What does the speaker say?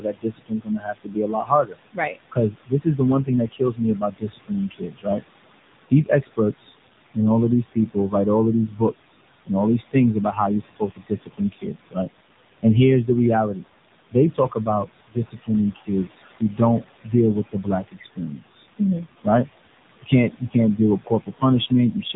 that discipline is going to have to be a lot harder. Right. Because this is the one thing that kills me about disciplining kids, right? These experts and all of these people write all of these books and all these things about how you're supposed to discipline kids, right? And here's the reality they talk about disciplining kids who don't deal with the black experience, mm-hmm. right? You can't you can't deal with corporal punishment. You